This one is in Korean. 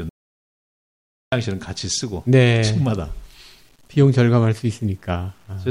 화장실은 같이 쓰고 네. 층마다 비용 절감할 수 있으니까 아.